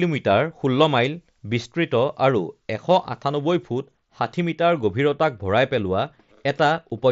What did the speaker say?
kilometre (১৬ mile) বিস্তৃত আৰু ১৯৮ foot (৬০ metre) গভীৰতাক ভৰাই পেলোৱা এটা